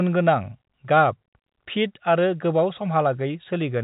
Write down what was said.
"गुणगोनां, गाब, फिट आरो गोबाव समहालागै सोलिगोन